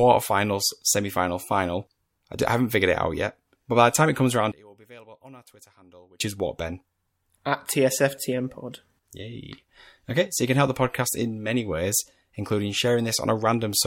quarterfinals, semi final, final. I, d- I haven't figured it out yet. But by the time it comes around, it will be available on our Twitter handle, which is what, Ben? At TSFTM Pod. Yay. Okay, so you can help the podcast in many ways, including sharing this on a random